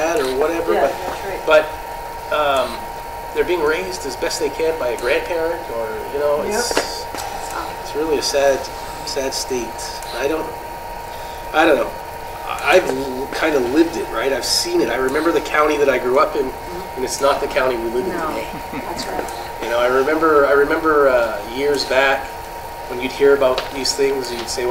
or whatever, yeah, but, right. but, um, they're being raised as best they can by a grandparent, or you know, yep. it's it's really a sad, sad state. I don't, I don't know. I've kind of lived it, right? I've seen it. I remember the county that I grew up in, mm-hmm. and it's not the county we live in no, today. That's right. You know, I remember, I remember uh, years back when you'd hear about these things, you'd say,